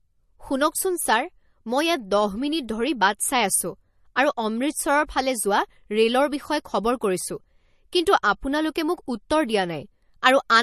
শুনকচোন ছাৰ! মই ইয়াত দহ মিনিট ধৰি বাট চাই আছো আৰু অমৃতসৰৰ ফালে যোৱা ৰে'লৰ বিষয়ে খবৰ কৰিছোঁ কিন্তু আপোনালোকে মোক উত্তৰ দিয়া নাই আৰু